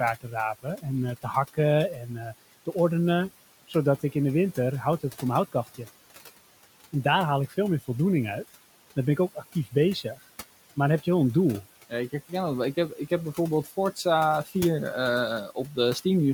te rapen en eh, te hakken en eh, te ordenen, zodat ik in de winter hout heb voor mijn houtkachtje. En daar haal ik veel meer voldoening uit. Daar ben ik ook actief bezig, maar dan heb je wel een doel. ik dat wel. Ik heb, ik heb bijvoorbeeld Forza 4 op de Steam nu